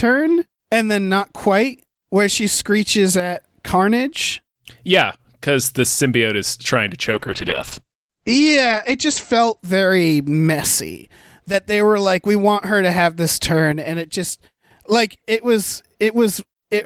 turn and then not quite, where she screeches at Carnage. Yeah, because the symbiote is trying to choke her to death. Yeah, it just felt very messy that they were like, we want her to have this turn. And it just, like, it was, it was, it,